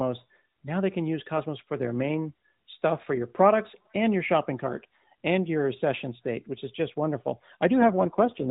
Now they can use Cosmos for their main stuff for your products and your shopping cart and your session state, which is just wonderful. I do have one question